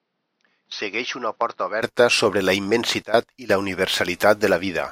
Segueix una porta oberta sobre la immensitat i la universalitat de la vida.